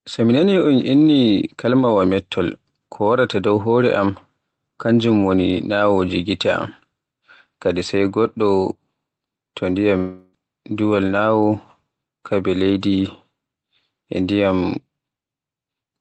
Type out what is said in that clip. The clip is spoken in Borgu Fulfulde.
So mi nani un inni kalimaawa mettol ko waraata dow hore am kanjum woni nawoje gite am, kadai sai goɗɗo to nima duwal naawo, kambe leydi e ndiyam